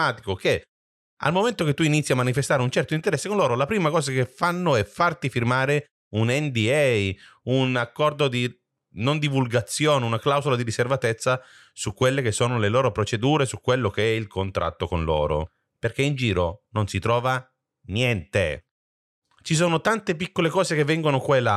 che al momento che tu inizi a manifestare un certo interesse con loro, la prima cosa che fanno è farti firmare un NDA, un accordo di non divulgazione, una clausola di riservatezza su quelle che sono le loro procedure, su quello che è il contratto con loro. Perché in giro non si trova niente. Ci sono tante piccole cose che vengono qua e